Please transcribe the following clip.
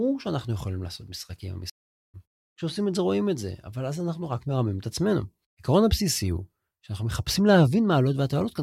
שאנחנו יכולים לעשות משחקים עם כשעושים את זה רואים את זה, אבל אז אנחנו רק מרמים את עצמנו. העיקרון הבסיסי הוא שאנחנו מחפשים להבין מה העלות והתועלות, כי